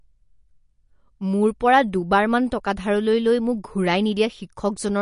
মোৰ পৰা দুবাৰমান টকা ধাৰলৈ লৈ মোক ঘূৰাই নিদিয়া শিক্ষকজনৰ